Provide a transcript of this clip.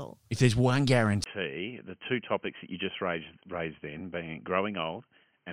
If there's one guarantee, the two topics that you just raised, raised then being growing old and